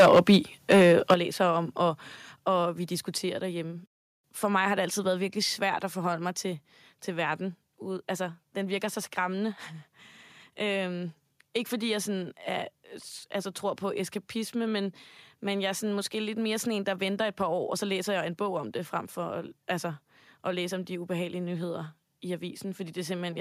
jeg op i øh, og læser om, og, og vi diskuterer derhjemme. For mig har det altid været virkelig svært at forholde mig til, til verden. Ud, altså, den virker så skræmmende. øhm, ikke fordi jeg sådan er, altså tror på eskapisme, men, men jeg er sådan, måske lidt mere sådan en, der venter et par år, og så læser jeg en bog om det, frem for at, altså, at læse om de ubehagelige nyheder i avisen, fordi det simpelthen,